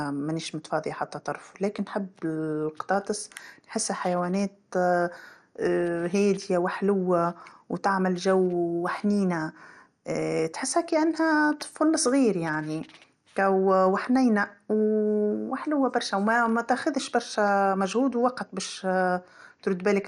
ما-مانيش متفاضيه حتى طرف، ولكن نحب ال-القطاطس، نحسها حيوانات هاديه وحلوه وتعمل جو وحنينه، تحسها كأنها طفل صغير يعني، وحنينه، وحلوه برشا، وما- ماتاخذش برشا مجهود ووقت باش ترد بالك